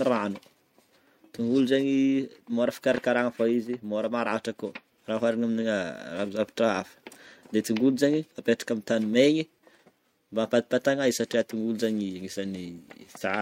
rano, tongolo zany mora fikarahakarahana fa izy mora maratra koa ra hoarina amin'ny zavatra hafa de tongolo zany apetraka amin'ny tany megny mba ampatagnatagna izy satria tongolo zany anisany tsara